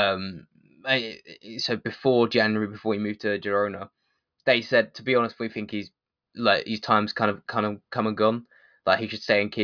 um, so before January, before he moved to Girona, they said, to be honest, we think he's like his time's kind of kind of come and gone. Like he should stay in